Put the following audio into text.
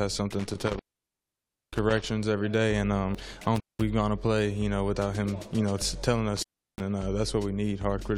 has something corrections every day. And um, I don't we're going to play you know without him you know telling us and uh, that's what we need: hard